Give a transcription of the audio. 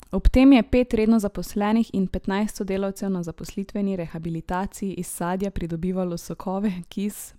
Ob tem je pet redno zaposlenih in petnajst sodelavcev na zaposlitveni rehabilitaciji iz sadja pridobivalo sokove, kis,